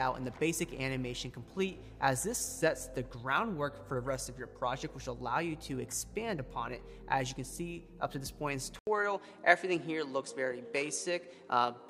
and the basic animation complete as this sets the groundwork for the rest of your project which will allow you to expand upon it. As you can see up to this point in this tutorial, everything here looks very basic, uh,